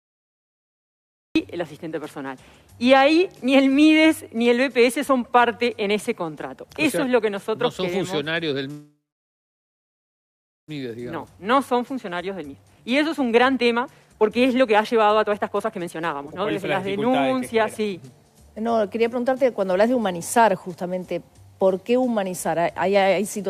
y el asistente personal. Y ahí ni el MIDES ni el BPS son parte en ese contrato. eso es lo que nosotros No son funcionarios del MIDES, digamos. No, no son funcionarios del MIDES. Y eso es un gran tema porque es lo que ha llevado a todas estas cosas que mencionábamos, ¿no? las, denuncias, sí. No, quería preguntarte, cuando hablas de humanizar, justamente, ¿por qué humanizar? Hay,